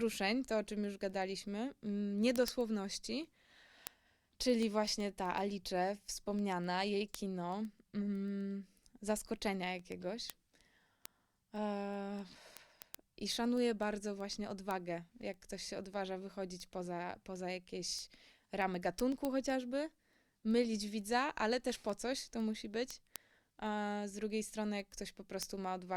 wzruszeń, to o czym już gadaliśmy, mm, niedosłowności, czyli właśnie ta Alicze wspomniana, jej kino, mm, zaskoczenia jakiegoś. E i szanuję bardzo właśnie odwagę, jak ktoś się odważa wychodzić poza, poza jakieś ramy gatunku chociażby mylić widza, ale też po coś to musi być. A z drugiej strony, jak ktoś po prostu ma